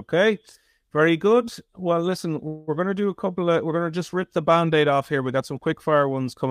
Okay. Very good. Well, listen, we're going to do a couple of, we're going to just rip the band aid off here. We got some quick fire ones coming